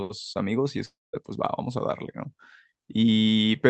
los amigos y es de, pues va, vamos a darle, ¿no? Y,